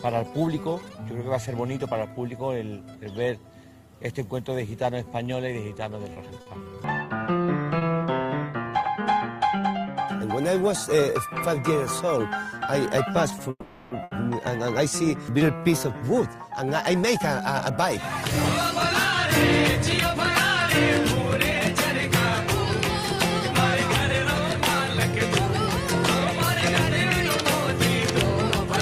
para el público, yo creo que va a ser bonito para el público el, el ver este encuentro de gitanos españoles y de gitanos de los When I was uh, five years old, I, I passed through and, and, I see a little piece of wood and I, I make a, a, a bike.